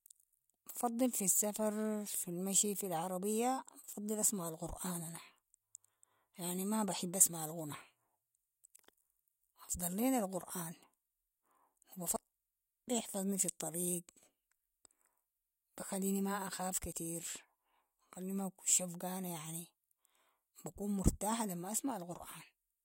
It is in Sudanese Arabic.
بفضل في السفر، في المشي، في العربية، بفضل أسمع القرآن أنا، يعني ما بحب أسمع الغنى، أفضل لينا القرآن، و بفض يحفظني في الطريق، بيخليني ما أخاف كتير، بخليني ما أكون شفقانة يعني، بكون مرتاحة لما أسمع القرآن.